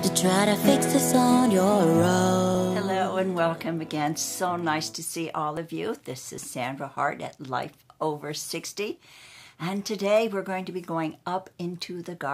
to try to fix this on your own? Hello and welcome again. So nice to see all of you. This is Sandra Hart at Life Over 60. And today we're going to be going up into the